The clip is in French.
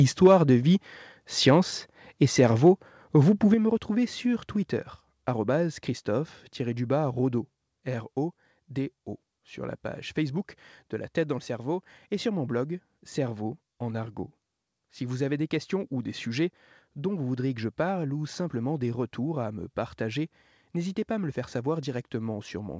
histoire de vie, science et cerveau, vous pouvez me retrouver sur Twitter, Christophe-Rodo, R-O-D-O sur la page Facebook de La tête dans le cerveau et sur mon blog Cerveau en argot. Si vous avez des questions ou des sujets dont vous voudriez que je parle ou simplement des retours à me partager, n'hésitez pas à me le faire savoir directement sur mon